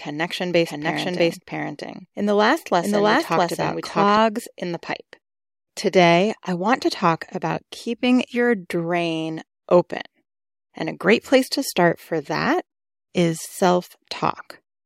Connection Based Parenting. In the last lesson, we talked about clogs in the pipe. Today, I want to talk about keeping your drain open. And a great place to start for that is self talk.